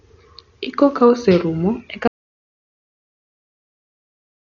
iko ka oserumo eka